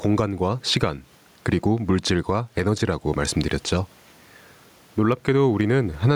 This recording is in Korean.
공간과 시간, 그리고 물질과 에너지라고 말씀드렸죠. 놀랍게도 우리는